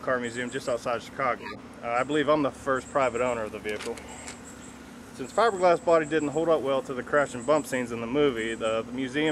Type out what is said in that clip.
Car Museum just outside Chicago. Uh, I believe I'm the first private owner of the vehicle. Since fiberglass body didn't hold up well to the crash and bump scenes in the movie, the, the museum